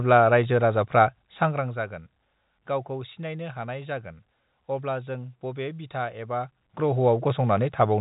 जेब्ला रायजो राजाफ्रा सांग्रां जागोन गावखौ सिनायनो हानाय जागोन अब्ला जों बबे बिथा एबा ग्रहआव गसंनानै थाबावनो